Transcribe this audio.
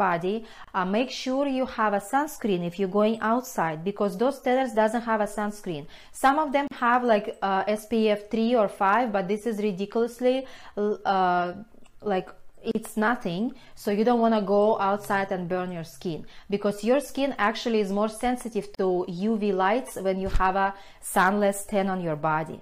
body, uh, make sure you have a sunscreen if you're going outside because those tanners doesn't have a sunscreen. Some of them have like uh, SPF 3 or 5, but this is ridiculously uh, like it's nothing so you don't want to go outside and burn your skin because your skin actually is more sensitive to UV lights when you have a sunless tan on your body.